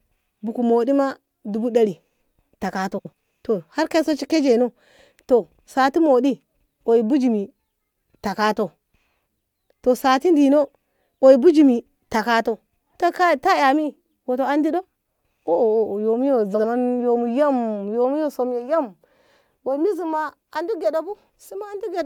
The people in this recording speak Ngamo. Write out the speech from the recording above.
buhu moɗi ma dubu dari takato to har keiso shi kejeno to sati moɗi oyum bijimi takato to sati dino oyum bijimi takato ta inami wato andi do oh oh yumi yu zaman yumi yam weiyi zima andi gyeɗe bo esima andi